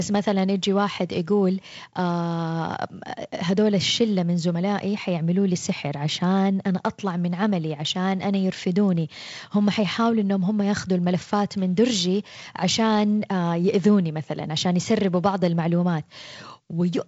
بس مثلا يجي واحد يقول آه هذول الشله من زملائي حيعملوا لي سحر عشان انا اطلع من عملي عشان انا يرفدوني هم حيحاولوا انهم هم ياخذوا الملفات من درجي عشان آه ياذوني مثلا عشان يسربوا بعض المعلومات ويؤمن